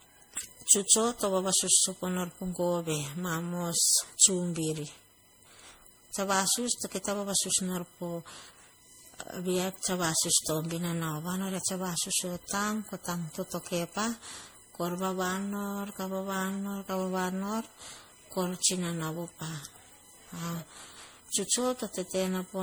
tsutso to vava sus sopo noi poh gove koh mos tsubiri. Bon tsor va sus oria tsa kita vasus tabun a nauvana oria tsa vusus oh tang totokepa. Koi vavan nor, ka vavan an nor kah vava-an nor. Koi tsino navopa. Tsutso to tete nor po